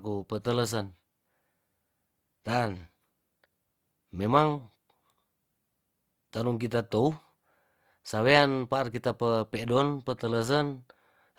petelesen, tan memang telung kita tou sawean paar kita pe wedong petelesen